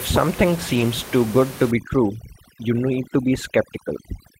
something seems too good to be true, you need to be sceptical.